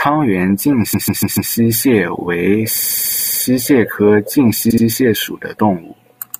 沧源近溪蟹为溪蟹科近溪蟹属的动物。